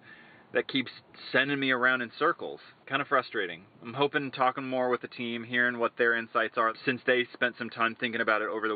that keeps sending me around in circles. Kind of frustrating. I'm hoping talking more with the team, hearing what their insights are since they spent some time thinking about it over the